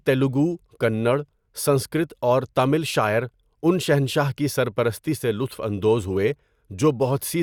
تیلگو، کنڑ، سنسکرت اور تامل شاعران شہنشاہ کی سرپرستی سے لطف اندوز ہوئے، جو بہت سی